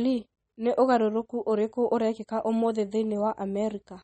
Olly, nĩ ũgarũrũku ũrĩkũ ũrekĩka ũmũthĩ thĩinĩ wa Amerika?